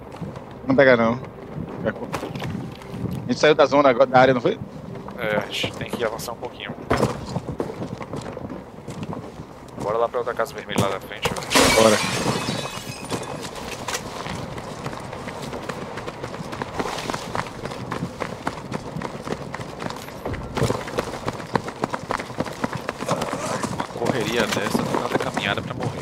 Não pega não. A gente saiu da zona agora, da área, não foi? É, a gente tem que avançar um pouquinho. Bora lá pra outra casa vermelha lá da frente. Bora.